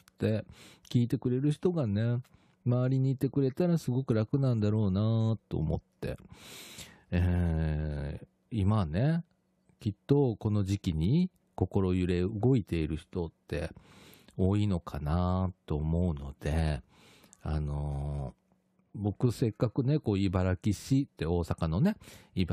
って聞いてくれる人がね、周りにいてくれたらすごく楽なんだろうなと思って、えー、今ね、きっとこの時期に心揺れ動いている人って多いのかなと思うので、あのー僕せっかくねこう茨城市って大阪のね